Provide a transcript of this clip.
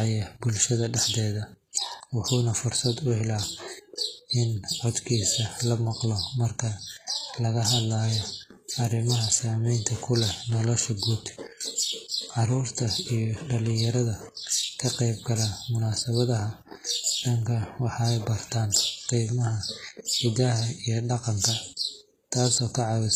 dhacaya bulshada dhexdeeda, wuxuuna fursad u helaa in codkiisa la maqlo marka laga hadlayo arrimaha saamaynta ku leh nolosha guud. Carruurta iyo dhalinyarada ka qeyb gala munaasabadaha dhaqanka waxay bartaan qiimaha hidaha iyo dhaqanka, taasoo ka caawisa